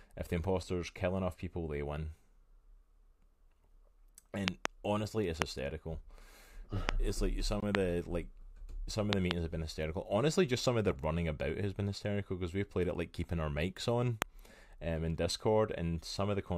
If the imposters kill enough people, they win. And honestly, it's hysterical. it's like some of the like some of the meetings have been hysterical. Honestly, just some of the running about has been hysterical because we've played it like keeping our mics on. Um, in Discord, and some of the